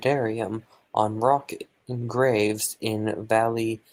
abecedarium on rock engraves in Valle